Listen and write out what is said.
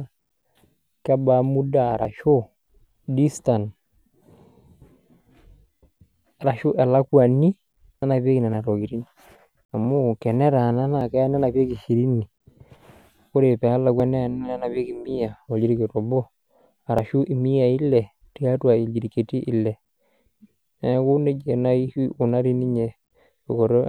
kebaa muda arashu distance ashu elakwani nanapieki nena tokiting. Amu tenetaana naa keya nenapieki shirini, ore pee elakwa nenapieki miya oljeriket obo ashua miyai ile tiatua iljiriketi ile. Neeku nejia naaji eikunari ninye tumoto